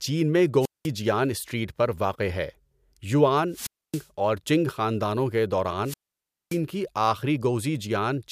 چین میں Guozijian street پر واقع ہے، یوآن، اور چنگ خاندانوں کے دوران کی آخری گؤزیجیان